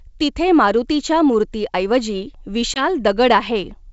तिथे मारुतीच्या मूर्तिऐवजी विशाल दगड आहे.